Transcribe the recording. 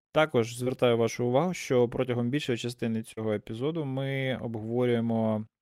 Також звертаю вашу увагу, що протягом більшої частини цього епізоду ми обговорюємо